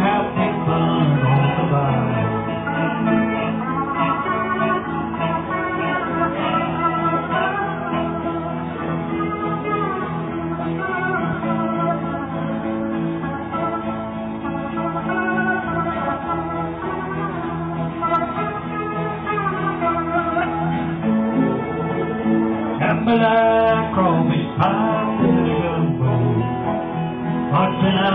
black on his pine and gumbo. Watching out.